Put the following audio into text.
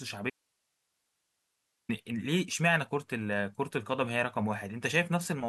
شعبيه ليه اشمعنى كره ال- كره القدم هي رقم واحد انت شايف نفس